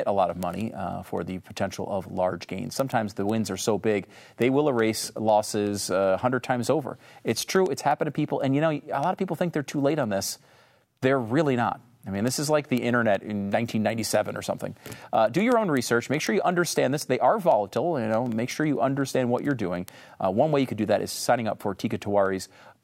a lot of money uh, for the potential of large gains. Sometimes the wins are so big, they will erase losses uh, 100 times over. It's true, it's happened to people, and you know, a lot of people think they're too late on this. They're really not. I mean, this is like the internet in 1997 or something. Uh, do your own research. Make sure you understand this. They are volatile. You know, make sure you understand what you're doing. Uh, one way you could do that is signing up for Teeka Tiwari's